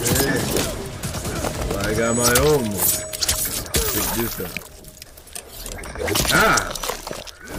I got my own one. this Ah!